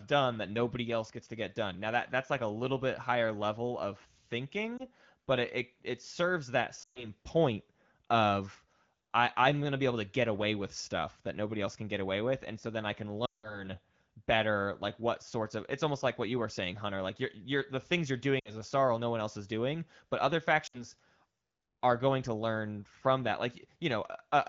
done that nobody else gets to get done. Now that that's like a little bit higher level of thinking, but it, it, it serves that same point of I, I'm going to be able to get away with stuff that nobody else can get away with. And so then I can learn better like what sorts of it's almost like what you were saying hunter like you're you're the things you're doing as a Yssaril no one else is doing but other factions are going to learn from that like you know a,